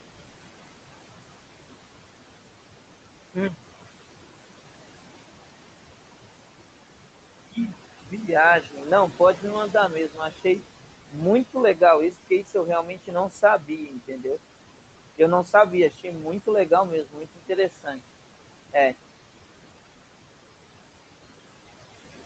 Hum. Viagem, não, pode me mandar mesmo. Achei muito legal isso, porque isso eu realmente não sabia, entendeu? Eu não sabia, achei muito legal mesmo, muito interessante. É.